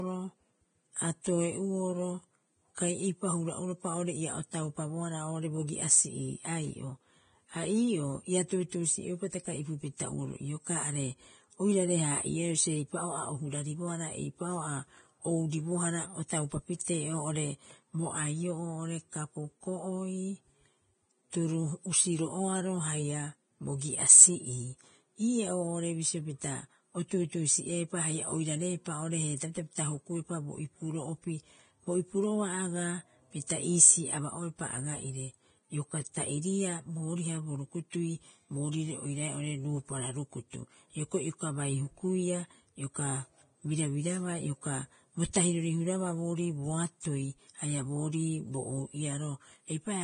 atoe'uoro kai eipa hura'uoropa oo'ore ia o taupabohara oo'ore bogi'asi'ii ai'o. Ha ii'oo ia tuutuusi'eepa hitaka ipupita uoro iokaa are, oirare haa'ieroo bisio eipa'oo a huraribohara eipa'oo a ouribohara o taupapitee oo'ore bo aio'oo oo'ore kapuko'oi, turu usiro'oaro haia bogi'asi'ii. Ii'oo oo'ore bisio pita o tuutuusi'eepa haia oirareepa oo'ore heetaapita pita hukuepa bo ipuro'opi. Bo ipuro'oa agaa pita iisii aba'oepa aga'ire. Ioka ta'iriia booriha bo rukutui boorire oiraae oo'ore ruupara rukutu. Hioko'i ioka bai hukuia, ioka birabirabaa ioka bo tahirori hurabaa boorii boatoi haia boorii bo ou'iaroo eipaareha